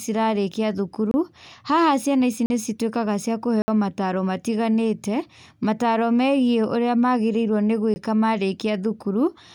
cirarĩkia thukuru. Haha ciana ici nĩ cituĩkaga cia kũheo mataaro matiganĩte, mataaro megiĩ ũrĩa magĩrĩiruo nĩ gũĩka marĩkia thukuru